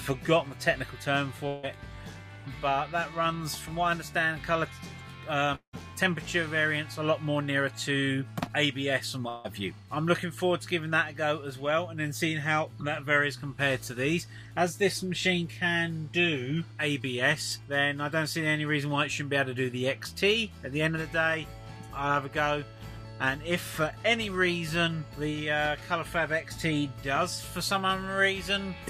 forgotten the technical term for it, but that runs, from what I understand, color um, temperature variants a lot more nearer to ABS and what have you. I'm looking forward to giving that a go as well and then seeing how that varies compared to these. As this machine can do ABS, then I don't see any reason why it shouldn't be able to do the XT. At the end of the day, I'll have a go. And if for any reason the uh, ColorFabb XT does, for some reason,